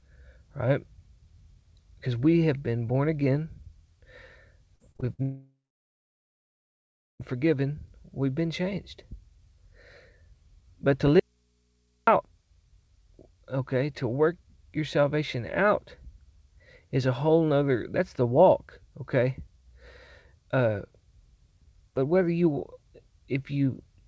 Right? Because we have been born again. We've forgiven, we've been changed. But to live out, okay, to work your salvation out is a whole nother, that's the walk, okay? Uh, but whether you if you